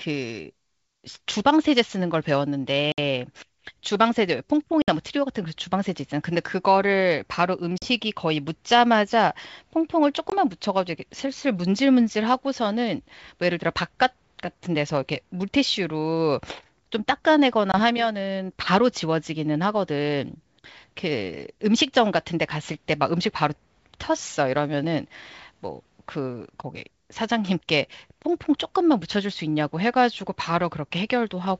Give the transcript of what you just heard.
그, 주방 세제 쓰는 걸 배웠는데, 주방세제, 퐁퐁이나 뭐 트리오 같은 그 주방세제 있잖아. 근데 그거를 바로 음식이 거의 묻자마자 퐁퐁을 조금만 묻혀가지고 이렇게 슬슬 문질문질 하고서는 뭐 예를 들어 바깥 같은 데서 이렇게 물티슈로 좀 닦아내거나 하면은 바로 지워지기는 하거든. 그 음식점 같은 데 갔을 때 막 음식 바로 텄어 이러면은 뭐 그 거기 사장님께 퐁퐁 조금만 묻혀줄 수 있냐고 해가지고 바로 그렇게 해결도